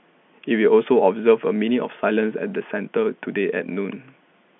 IT will also observe A minute of silence at the centre today at noon